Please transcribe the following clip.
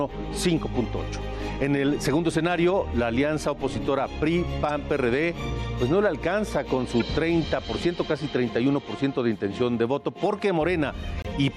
5.8%. En el segundo escenario, la alianza opositora PRI-PAN-PRD pues no le alcanza con su 30%, casi 31% de intención de voto, porque Morena y,